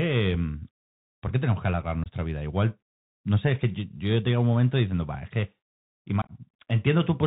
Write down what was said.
qué, em, ¿por tenemos que alargar nuestra vida? Igual, no sé, es que yo, yo tengo un momento diciendo, va, es que entiendo tu